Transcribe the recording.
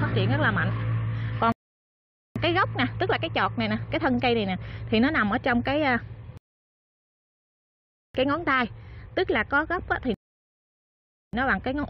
phát triển rất là mạnh còn cái gốc nè tức là cái chọt này nè cái thân cây này nè thì nó nằm ở trong cái à, cái ngón tay tức là có gốc thì nó bằng cái ngón